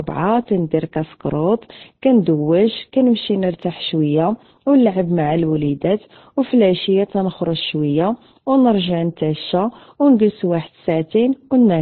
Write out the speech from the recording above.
الربعوة تندير كسكروط كنمشي نرتاح شوية او نلعب مع الوليدات او فالعشية تنخرج شوية او نرجع نتعشا او نجلسو واحد ساعتين او